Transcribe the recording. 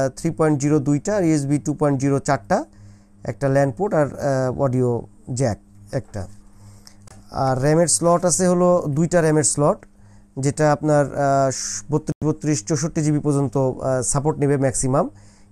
three point zero দুইটা আর USB two point zero চারটা একটা ল্যান্ড পোর্ট আর অডিও জ্যাক একটা আর র্যামের স্লট আছে হলো দুইটা র্যামের স্লট যেটা আপনার বত্রিশ বত্রিশ চৌষট্টি জিবি পর্যন্ত সাপোর্ট নেবে ম্যাক্সিমাম